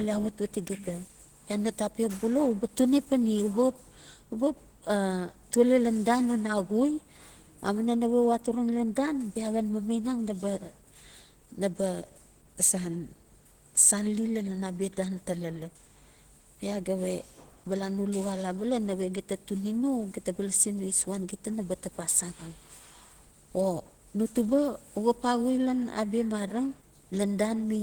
Ngali awatwati gita, bia no tapiok bula u ba tuni pan ye, uba xap awali lan dan una axui, amuina nawe u aturunxi lan dan bia xan mamainang naba, naba san sanli lalan abia dan ta lalap. Bia ya ga we bala no luxal abala nawe gita tuni no gita ba lasi no isuan gita naba tapas axau. O no tuba uxap axui lan abia mareng lan dan